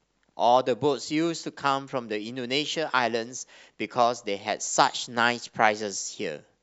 all the boats used to come from the Indonesian islands because they had such nice prizes here